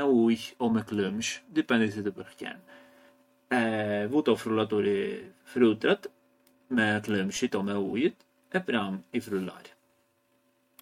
ujë o me klëmsh, dipendi si të përqen, vu te u frullaturi frutërat me klëmshit o me ujët e pranë i frullar.